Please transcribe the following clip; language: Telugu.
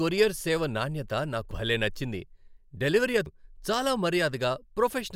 కొరియర్ సేవ నాణ్యత నాకు భలే నచ్చింది, డెలివరీ చాలా మర్యాదగా ప్రొఫెషనల్‌గా